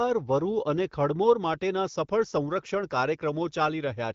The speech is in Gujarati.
વરુ અને ખડમોર માટેના સફળ સંરક્ષણ કાર્યક્રમો ચાલી રહ્યા